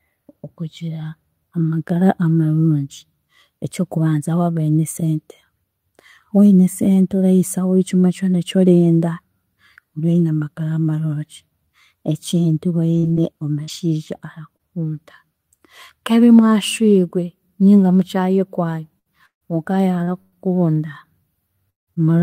okugira amagara amarungi eky'okubanza waaba oine esente, woine esente oreehisaho buri kimwe kyona eki orenda oraba oine amagara marungi, ekindi woine omushiija arakukunda, kabi mwashwigwe ninga mukyayekwana konka ya arakukunda, mura